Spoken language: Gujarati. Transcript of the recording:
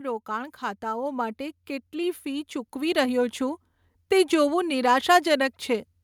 રોકાણ ખાતાઓ માટે કેટલી ફી ચૂકવી રહ્યો છું, તે જોવું નિરાશાજનક છે.